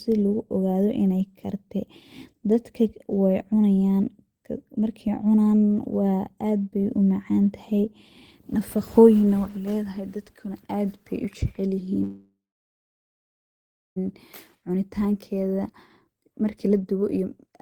si luguuogado iney karte\. Dadka wey cunayan markey cunaan aad ayey umacantahay nafaqoyin wey ledahay dadkana aad ayey ujecelyihin cunitankeda marki ladubo